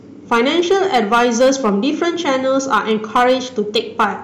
financial advisers from different channels are encouraged to take part